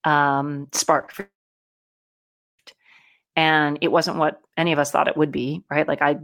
um, spark for shift. And it wasn't what any of us thought it would be, right? Like, I